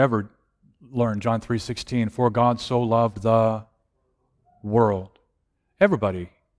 ever learned, John 3:16, for God so loved the world. Everybody